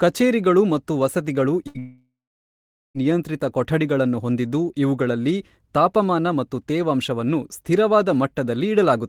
ಕಚೇರಿಗಳು ಮತ್ತು ವಸತಿಗಳು ಹವಾಮಾನ-ನಿಯಂತ್ರಿತ ಕೊಠಡಿಗಳನ್ನು ಹೊಂದಿದ್ದು ಇವುಗಳಲ್ಲಿ ತಾಪಮಾನ ಮತ್ತು ತೇವಾಂಶವನ್ನು ಸ್ಥಿರವಾದ ಮಟ್ಟದಲ್ಲಿ ಇಡಲಾಗುತ್ತದೆ.